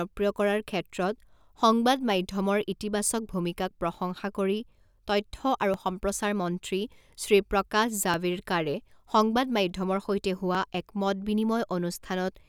জনপ্ৰিয় কৰাৰ ক্ষেত্ৰত সংবাদ মাধ্যমৰ ইতিবাচক ভূমিকাক প্ৰশংসা কৰি তথ্য আৰু সম্প্ৰচাৰ মন্ত্ৰী শ্ৰী প্ৰকাশ জাভেড়কাৰে সংবাদ মাধ্যমৰ সৈতে হোৱা এক মত বিনিময় অনুষ্ঠানত